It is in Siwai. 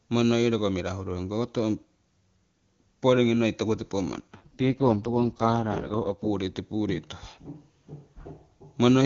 monoi roko mirahuro, ongokoto porignii noi manni tokutopo mannah tiko ho pokong colour manni ho opuritipurii tuhah. Monoiroko